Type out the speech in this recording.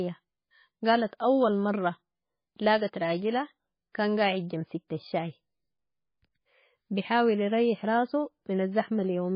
، قالت أول مرة لاقت راجلها كان قاعد جم ست الشاي، بيحاول يريح راسو من الزحمة اليومية